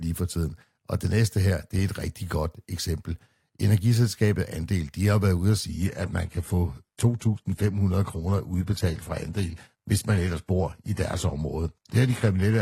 lige for tiden. Og det næste her, det er et rigtig godt eksempel. Energiselskabet Andel, de har været ude at sige, at man kan få 2.500 kroner udbetalt fra Andel, hvis man ellers bor i deres område. Det har de kriminelle